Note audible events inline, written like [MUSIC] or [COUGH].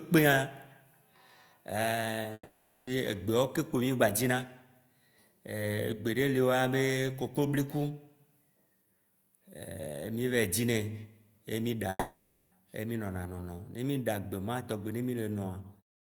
kpekpea, [HESITATION] egbeawo ke kpo mì gba dzina. [HESITATION] Egbe ɖe li woyɔna be kokobliku, mì va yi dzi nɛ, ye mì ɖanɛ, ye mì nɔna nonom, ne mì ɖa gbe ma tɔŋgbi ne mì le noa,